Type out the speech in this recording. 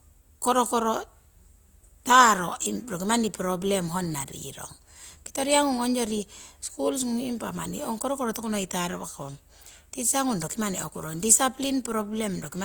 korokoro taro roki manni problem honnah rirong. Kitoriyagung ongyori skulsgung impah manni korokoro tokunoi tarawakong. Teachegung decipline problem roki